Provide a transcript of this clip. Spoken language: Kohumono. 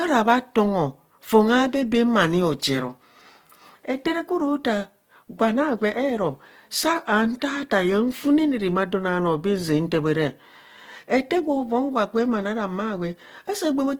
kara tongho fon aabee bhaam ani ocher o. ete re okoro taa gwan agwe eroo saa han tataae nfunene rạmaadon aanoo bee nzaa nta bharaa ete gwo von gwa gwem ara mma gwe asaa gbaa